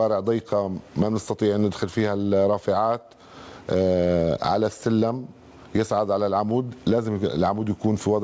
ضيقه ما بنستطيع ان ندخل فيها الرافعات على السلم يصعد على العمود لازم العمود يكون في